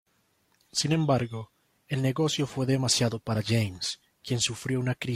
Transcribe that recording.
Sin embargo, el negocio fue demasiado para James, quien sufrió una crisis